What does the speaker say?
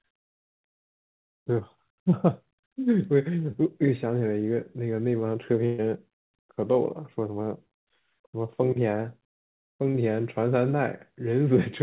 对吧？我我我又想起来一个那个那帮车评人可逗了，说什么什么丰田，丰田传三代，人死车